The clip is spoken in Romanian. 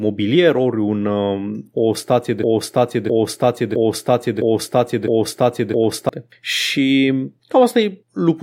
mobilier, ori un, um, o stație de avansate. Și cam asta e lupul